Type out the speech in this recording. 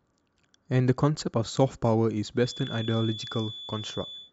and the concept of soft power is Western ideological construct